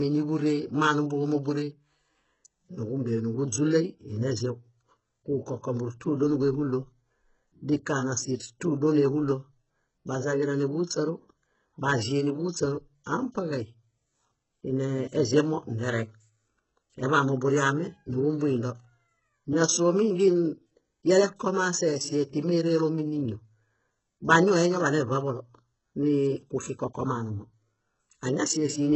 níḃuree, manuḃuġo móburee, níġumbeniġuźulai, ineĵew: kuġukokombr tú dónuġuehulo, dikanasir tú dóneehulo, bazaġira níḃuhuśalo, baĵe níḃuhuśalo ampaġay. Iinee eĵemo nereŋ. Eḃamoburiame niġumbuindo. Ñásoo mingin elekomaseeŝe timi ére élominiño, bañoeñaḃaneḃaḃolo nii kuxĩko komanumo. Añaŝeŝe